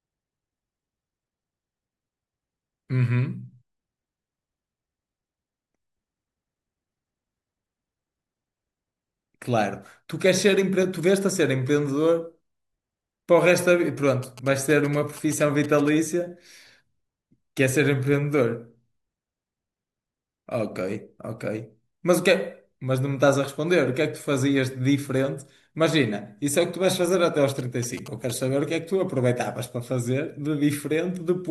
Uhum, claro. Tu queres ser empre... tu vês-te a ser empreendedor para o resto da vida. Pronto, vais ter uma profissão vitalícia que é ser empreendedor. Ok, ok. Mas o que é? Mas não me estás a responder. O que é que tu fazias de diferente? Imagina, isso é o que tu vais fazer até aos 35. Eu quero saber o que é que tu aproveitavas para fazer de diferente depois